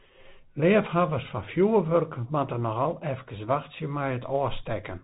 Leafhawwers fan fjurwurk moatte noch al efkes wachtsje mei it ôfstekken.